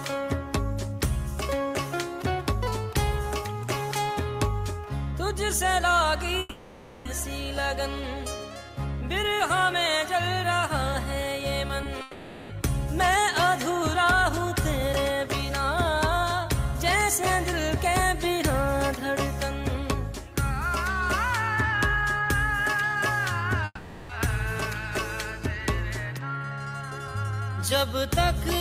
से लागी सी लगन बिर में जल रहा है ये मन मैं अधूरा हूँ तेरे बिना जैसे दिल के बिना धड़कन जब तक